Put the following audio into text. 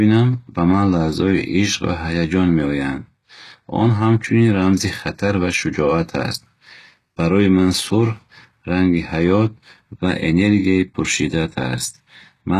мебинам, ба ман лаҳзаҳои ишқ ва ҳаяҷон меоянд. Он ҳамчунин рамзи хатар ва шуҷоат аст. Барои ман сурх ранги ҳаёт ва энергияи пуршиддат аст. Ман